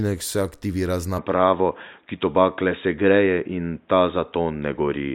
se aktivira z napravo, ki tobak le segreje in ta zato ne gori.